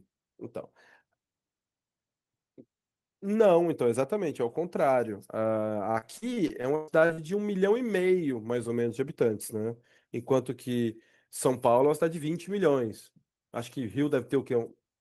Então. Não, então, exatamente, é o contrário. Ah, aqui é uma cidade de um milhão e meio, mais ou menos, de habitantes, né? Enquanto que São Paulo é uma cidade de 20 milhões. Acho que Rio deve ter o quê? Um-